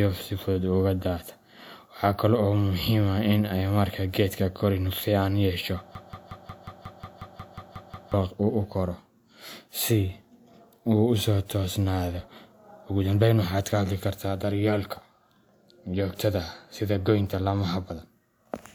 si fudud uga daata. Waxa kale oo muhiim ah in marka geedka koriin fiican yeesho, shabaq uu ku koro si uu u toosnaado. Ugu dambeyn, waxaad ka hadli kartaa daryeelka joogtada ah sida goynta laamaha badan.